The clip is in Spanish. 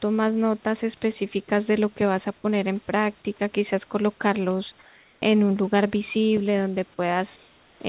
tomas notas específicas de lo que vas a poner en práctica, quizás colocarlos en un lugar visible donde puedas